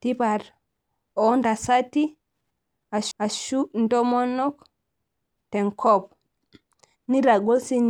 tipat ontasati ashu intomonok tenkop. Nitagol